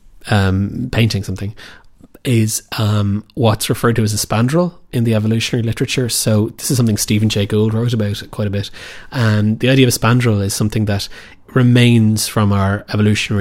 um, painting something, is um, what's referred to as a spandrel in the evolutionary literature. So, this is something Stephen Jay Gould wrote about quite a bit. And the idea of a spandrel is something that remains from our evolutionary